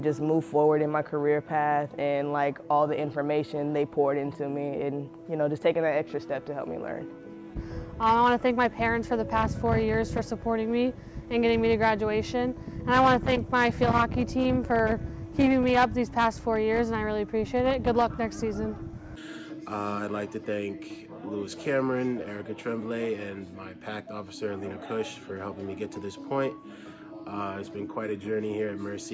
just move forward in my career path and like all the information they poured into me and, you know, just taking that extra step to help me learn. I want to thank my parents for the past four years for supporting me and getting me to graduation. And I want to thank my field hockey team for keeping me up these past four years, and I really appreciate it. Good luck next season. Uh, I'd like to thank Lewis Cameron, Erica Tremblay, and my PACT officer, Lena Cush, for helping me get to this point. Uh, it's been quite a journey here at Mercy